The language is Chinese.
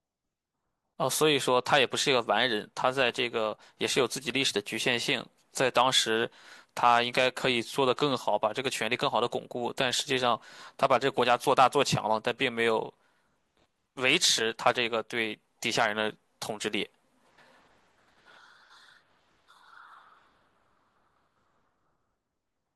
哦，所以说他也不是一个完人，他在这个也是有自己历史的局限性，在当时，他应该可以做得更好，把这个权力更好的巩固，但实际上他把这个国家做大做强了，但并没有维持他这个对底下人的统治力。